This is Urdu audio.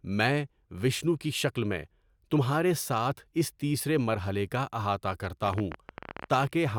میں، وشنو کی شکل میں، تمھارے ساتھ اس تیسرے مرحلے کا احاطہ کرتا ہوں تاکہ